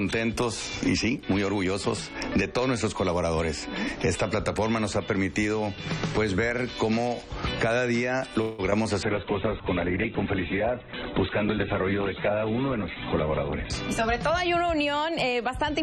contentos y sí, muy orgullosos de todos nuestros colaboradores. Esta plataforma nos ha permitido pues ver cómo cada día logramos hacer las cosas con alegría y con felicidad, buscando el desarrollo de cada uno de nuestros colaboradores. Y sobre todo hay una unión eh, bastante